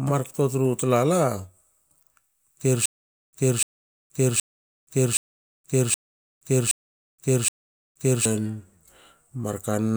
amar koto tru tulala tersu weren mar kannan